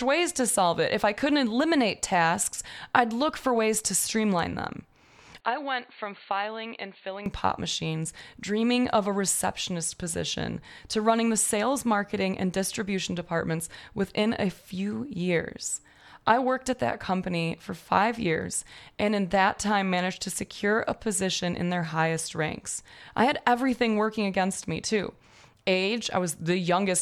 ways to solve it. If I couldn't eliminate tasks, I'd look for ways to streamline them. I went from filing and filling pop machines, dreaming of a receptionist position, to running the sales, marketing, and distribution departments within a few years. I worked at that company for five years and in that time managed to secure a position in their highest ranks. I had everything working against me, too. Age, I was the youngest